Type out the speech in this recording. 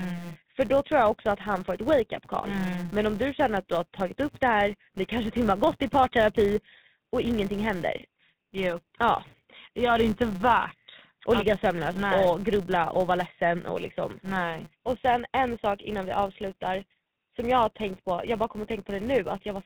Mm. För då tror jag också att han får ett wake-up call. Mm. Men om du känner att du har tagit upp det här, ni kanske till och med har gått i parterapi och ingenting händer. Ge upp. Ja. Gör det inte värt. Och att... ligga sömnlös Nej. och grubbla och vara ledsen. Och, liksom. Nej. och sen en sak innan vi avslutar som jag har tänkt på. Jag bara kommer att tänka på det nu. Att jag var